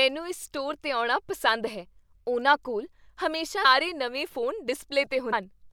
ਮੈਨੂੰ ਇਸ ਸਟੋਰ 'ਤੇ ਆਉਣਾ ਪਸੰਦ ਹੈ। ਉਹਨਾਂ ਕੋਲ ਹਮੇਸ਼ਾ ਸਾਰੇ ਨਵੇਂ ਫ਼ੋਨ ਡਿਸਪਲੇ 'ਤੇ ਹੁੰਦੇ ਹਨ।